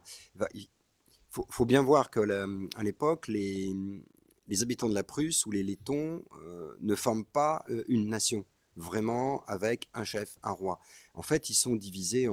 Il faut, bien voir que à l'époque, les, les habitants de la Prusse ou les Lettons euh, ne forment pas une nation vraiment avec un chef, un roi. En fait, ils sont divisés